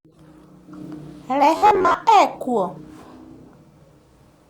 Rehema ekuo?